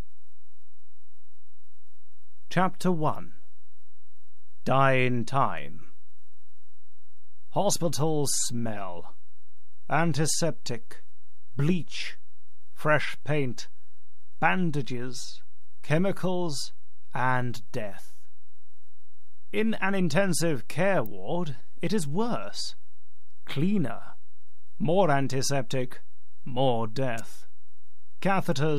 Chapter 1 Die in Time Hospital smell. Antiseptic. Bleach. Fresh paint. Bandages. Chemicals. And death. In an intensive care ward, it is worse, cleaner, more antiseptic, more death. Catheters